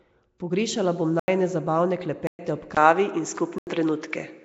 Pogrešala bom najine zabavne klepete ob kavi in skupne trenutke.